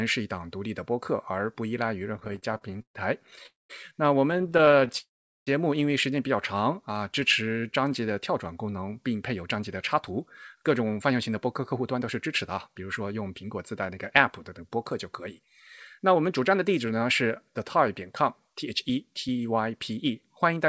是一档独立的播客，而不依赖于任何一家平台。那我们的节目因为时间比较长啊，支持章节的跳转功能，并配有章节的插图，各种泛用型的播客客户端都是支持的。比如说用苹果自带那个 App 的个播客就可以。那我们主站的地址呢是 the t o e 点 com。The Type，欢迎大